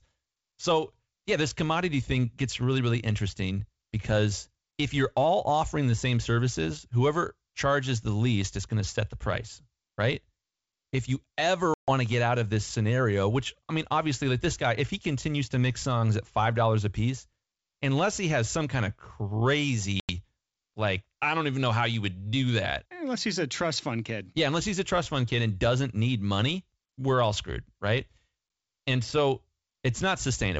So, yeah, this commodity thing gets really, really interesting because if you're all offering the same services, whoever charges the least is going to set the price, right? if you ever want to get out of this scenario, which I mean, obviously, like this guy, if he continues to mix songs at five dollars a piece, unless he has some kind of crazy, like I don't even know how you would do that. Unless he's a trust fund kid. Yeah, unless he's a trust fund kid and doesn't need money, we're all screwed, right? And so it's not sustainable